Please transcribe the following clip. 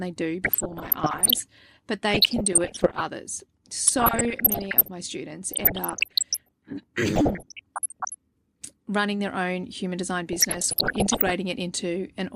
they do before my eyes, but they can do it for others. So many of my students end up running their own human design business or integrating it into an